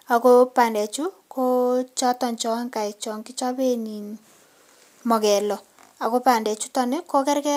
ago bandechu kochoton chon kichoben mugeloo, ago bandechuton ko kerge